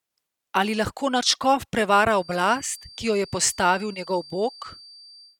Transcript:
Ali lahko nadškof prevara oblast, ki jo je postavil njegov bog?